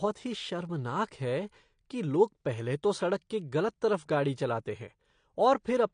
ही शर्मनाक है कि लोग पहले तो सड़क के गलत तरफ गाड़ी चलाते हैं और फिर